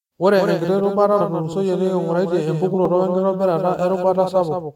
Ore enkiti rubata natulusoyie, niking'uraitie empukonoto wenkitobirata erubata sapuk.